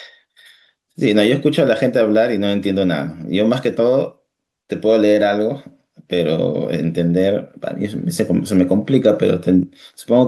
sí, no, yo escucho a la gente hablar y no entiendo nada. Yo más que todo te puedo leer algo, pero entender, para mí se, se com- se me complica, pero ten- supongo